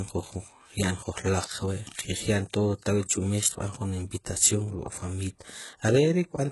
ju laq wi', ki'qya'n todo tlawi' chu mex, sb'an jun invitación ruk' familia are' ri jb'antaj